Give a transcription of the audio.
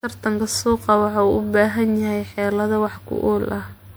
Tartanka suuqa waxa uu u baahan yahay xeelado wax ku ool ah.